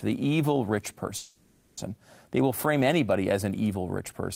the evil rich person. They will frame anybody as an evil rich person,